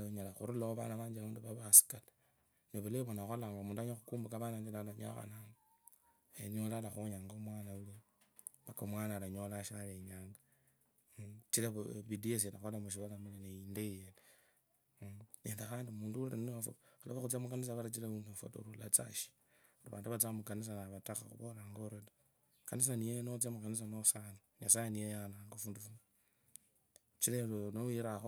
livereo vana vanje nivo vasikala vulayi vwandakholanga muntu anyala khukumpuka vana vanje nivalanyakhanea onyole alakhunyangaa omwana wuwo nende khandi muntu ulininafwa wakhalova kutsia mukanisa yananga niwirakho